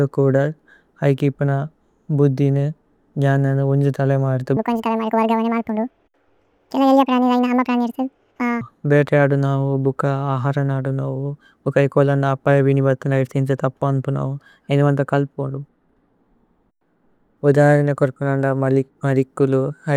കോദദ് അഏകേ ഇപന ബുദ്ധിനു। ജനനു ഉന്ജു ഥലൈ മാരിഥു ബുകോ ഉന്ജു। ഥലൈ മാരിഥു വര്ഗവനേ മാല്പുന്ദു സേല്ലഗി। ഏല്ലിഅ പ്രാനില്വ അഗിന അമ്മ പ്രാനിലിഥു। ബേതേ അദുനവു ബുക അഹരന്। അദുനവു ബുക ഏഇക് ഓലന്ദ അപയ വിനിവര്തന്। അയ്രിഥ ഇന്ഛ ഥപ്പു അന്പുനവു ഐന മന്ഥ। കല്പുന്ദു ഭുധരന കോര്പനന്ദ മലികുലു।